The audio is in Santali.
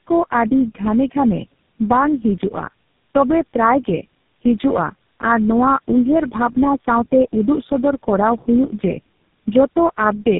ᱠᱚ ᱟᱹᱰᱤ ᱜᱷᱟᱱᱮ ᱜᱷᱟᱱᱮ ᱵᱟᱝ ᱦᱮᱡᱩᱜᱼᱟ, ᱛᱚᱵᱮ ᱯᱨᱟᱭ ᱜᱮ ᱦᱮᱡᱩᱜᱼᱟ ᱟᱨ ᱱᱚᱣᱟ ᱩᱭᱦᱟᱹᱨ ᱵᱷᱟᱵᱱᱟ ᱥᱟᱣᱛᱮ ᱩᱫᱩᱜᱥᱚᱫᱚᱨ ᱠᱚᱨᱟᱣ ᱦᱩᱭᱩᱜ ᱡᱮ ᱡᱚᱛᱚ ᱟᱯᱰᱮᱴ